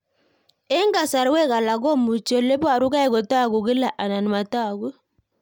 Eng'kasarwek alak komuchi ole parukei kotag'u kila anan matag'u